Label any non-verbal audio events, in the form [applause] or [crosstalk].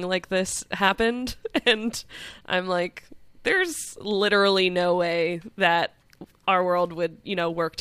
like this happened. [laughs] And I'm like, there's literally no way that our world would you know work